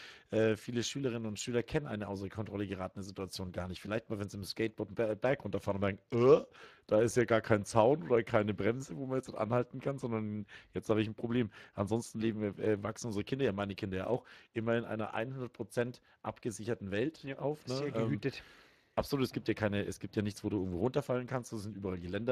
äh, viele Schülerinnen und Schüler kennen eine außer Kontrolle geratene Situation gar nicht. Vielleicht mal, wenn sie im Skateboard einen äh, Berg runterfahren und merken, äh, da ist ja gar kein Zaun oder keine Bremse, wo man jetzt anhalten kann, sondern jetzt habe ich ein Problem. Ansonsten leben wir, äh, wachsen unsere Kinder, ja meine Kinder ja auch, immer in einer 100% abgesicherten Welt ja, auf. Ne? Sehr ähm, gehütet. Ähm, absolut, es gibt ja keine, es gibt ja nichts, wo du irgendwo runterfallen kannst, es sind überall Geländer